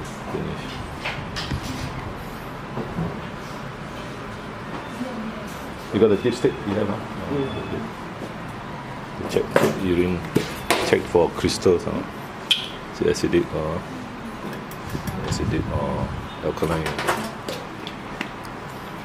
finish. You got the dipstick you have, huh? Yeah. Oh, Check the urine. Check for crystals, huh? See acidic or acidic or alkaline?